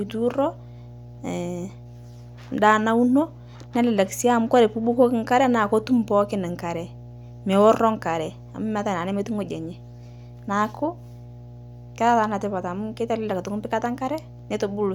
meituuro eeh ndaa nauno nelelek sii amu kore puubukoki nkare naa kotum pookin nkare, meorro nkare amu meatae naa nemeti ng'oji enye, naaku, kera taa netipat amu keitelelek mpikata enkare netubulu